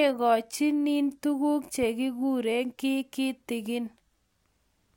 ngekochinin tuguk chegiguree kiy kitigin